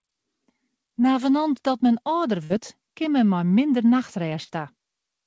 Navenant dat men âlder wurdt, kin men mei minder nachtrêst ta.